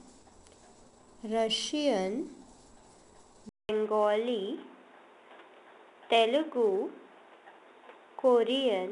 Russian, Bengali, Telugu, Korean